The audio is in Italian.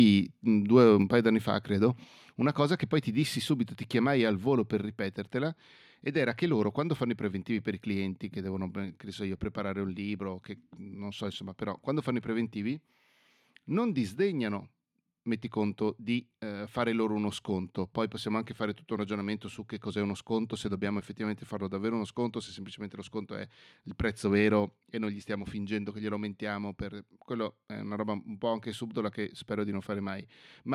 mm, due, un paio d'anni fa, credo, una cosa che poi ti dissi subito, ti chiamai al volo per ripetertela, ed era che loro, quando fanno i preventivi per i clienti, che devono, che so io, preparare un libro, che non so, insomma, però, quando fanno i preventivi, non disdegnano metti conto di eh, fare loro uno sconto. Poi possiamo anche fare tutto un ragionamento su che cos'è uno sconto, se dobbiamo effettivamente farlo davvero uno sconto, se semplicemente lo sconto è il prezzo vero e non gli stiamo fingendo che glielo aumentiamo. Per... Quello è una roba un po' anche subdola che spero di non fare mai.